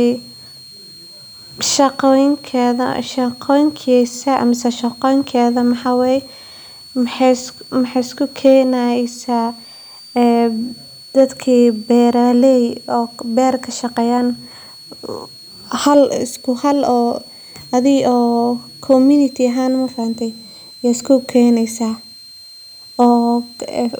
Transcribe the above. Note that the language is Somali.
dowladeed oo mas'uul ka ah horumarinta, qorsheynta, iyo kor u qaadista wax soo saarka beeraha ee dalka. Waxay ka shaqeysaa taageeridda beeraleyda iyada oo siisa tababaro, qalab, abuur tayo leh, iyo adeegyo farsamo si loo kordhiyo wax soo saarka iyo tayada cuntada gudaha. Sidoo kale, wasaaraddu waxay ka shaqeysaa ilaalinta deegaanka, maamulka biyaha waraabka, iyo horumarinta siyaasado beereed oo waara. Ujeeddada ugu weyn ee Wasaaradda Beeraha waa in